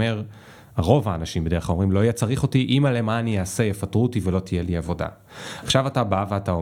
רוב האנשים בדרך כלל אומרים, לא יהיה צריך אותי, אימא למה אני אעשה, יפטרו אותי ולא תהיה לי עבודה. עכשיו אתה בא ואתה